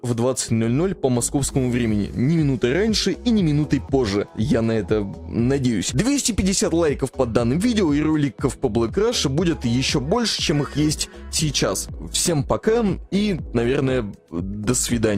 в 20.00 по московскому времени, ни минуты раньше и ни минуты позже. Я на это надеюсь. 250 лайков под данным видео, у реликов по Black Rush будет еще больше, чем их есть сейчас. Всем пока и, наверное, до свидания.